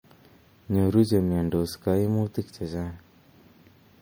Nyoru che imiandos kaimutik chechang